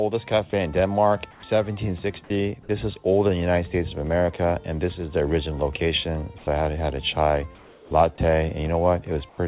oldest cafe in Denmark, 1760. This is older than the United States of America, and this is the original location. So I had, had a chai latte, and you know what? It was pretty